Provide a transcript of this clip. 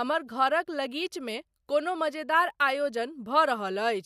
हमर घरक लगीचमे कोनो मजेदार आयोजन भऽ रहल अछि।